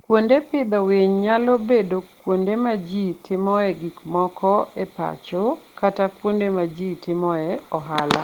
Kuonde pidho winy nyalo bedo kuonde ma ji timoe gik moko e pacho kata kuonde ma ji timoe ohala.